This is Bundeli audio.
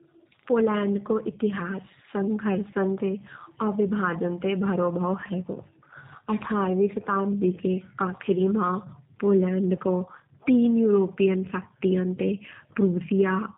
पोलैंड को इतिहास संघर्ष से और विभाजन ते भरौ भाव हैगो। अठारहवीं शताब्दी के आखिरी मा पोलैंड को तीन यूरोपीय शक्तियां ते प्रूसिया,